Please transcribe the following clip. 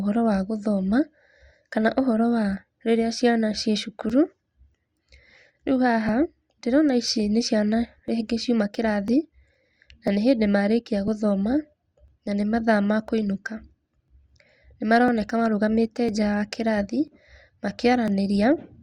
ũhoro wa gũthoma kana ũhoro wa rĩrĩa ciana ciĩ cukuru. Rĩu haha ndĩrona ici nĩ ciana rĩngĩ ciuma kĩrathi, na nĩ hĩndĩ marĩkĩa gũthoma na nĩ mathaa ma kũinũka. Nĩ maronkea marũgamĩte njaa wa kĩrathi makĩaranĩria